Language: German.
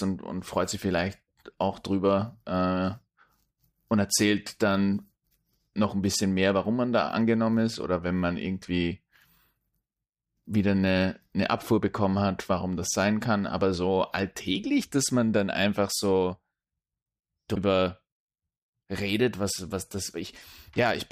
und, und freut sich vielleicht auch drüber äh, und erzählt dann noch ein bisschen mehr, warum man da angenommen ist oder wenn man irgendwie wieder eine, eine Abfuhr bekommen hat, warum das sein kann, aber so alltäglich, dass man dann einfach so drüber redet, was, was das, ich, ja, ich